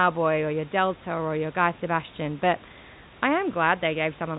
Mauboy or your Delta or your Guy Sebastian, but I am glad they gave someone